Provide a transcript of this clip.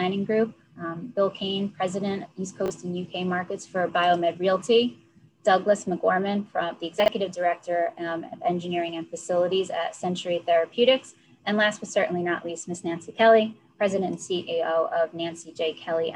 planning group. Um, Bill Kane, president of East Coast and UK markets for Biomed Realty. Douglas Mac Gorman, from the executive director um, of engineering and facilities at Century Therapeutics. And last but certainly not least, Ms. Nancy Kelley, President and CEO of Nancy J. Kelley